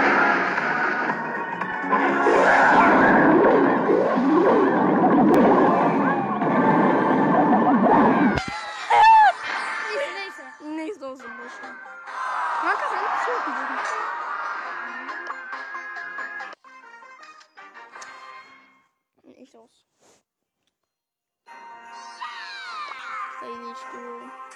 Kanka sen bir şey Neyse olsun. Time